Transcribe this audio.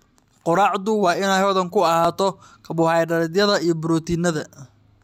Quraacdu waa inay hodan ku ahaato karbohaydraytyada iyo borotiinnada.